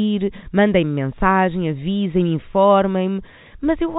ouvir, mandem-me mensagem, avisem-me, informem-me, mas eu